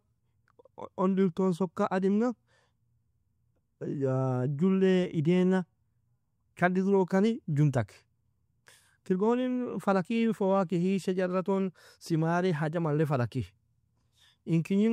undil ton soka adim ga yan jullei idaina kada idrokani juntanke, kir goni fla ki fawakihi shajara ton thimari haja malle fla ki in. Kignin